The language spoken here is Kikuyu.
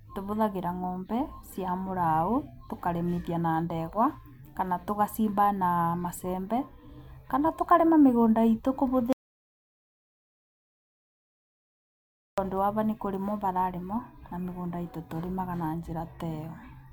tũhũthagĩra ng'ombe cia mũraũ, tũkarĩmithia na ndegwa kana tũgacimba na macembe, kana tũkarĩma mĩgũnda itũ kũhũthĩra, tondũ ava nĩkũrĩmwo hararĩmwo na mĩgũnda itũ tũrĩmaga na njĩra ta ĩyo.